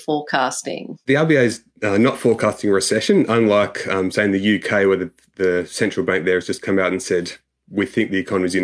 forecasting? The RBA is uh, not forecasting a recession, unlike, um, say, in the UK, where the, the central bank there has just come out and said we think the economy is in